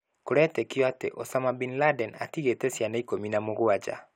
Kũrĩtĩkio atĩ Osama Bin Laden atigĩtĩ ciana ikũmi na mũgwanja.